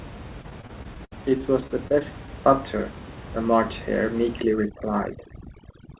‘It was the best butter,’ the March Hare meekly replied.